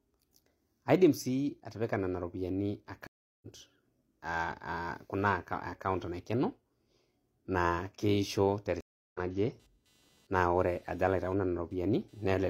Aidim sii atipika nina ropiyiani account aah aah kuna account naikeno naa keishoo terishata naje naa ore ajo alo aitayu nena ropiyiani nelelek